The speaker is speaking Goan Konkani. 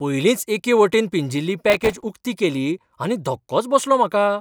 पयलींच एके वटेन पिंजिल्ली पॅकेज उक्ती केली आनी धक्कोच बसलो म्हाका!